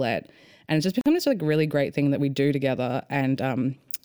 roulette. And it's just become this like really great thing that we do together and um